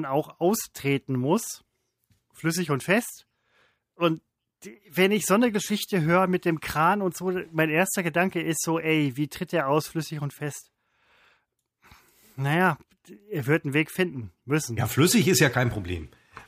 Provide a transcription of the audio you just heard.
auch austreten muss. Flüssig und fest. Und wenn ich so eine Geschichte höre mit dem Kran und so, mein erster Gedanke ist so, ey, wie tritt der aus, flüssig und fest? Naja, er wird einen Weg finden müssen. Ja, flüssig ist ja kein Problem